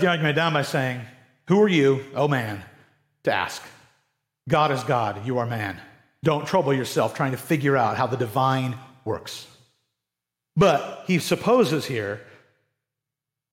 the argument down by saying, Who are you, oh man, to ask? God is God, you are man. Don't trouble yourself trying to figure out how the divine works. But he supposes here,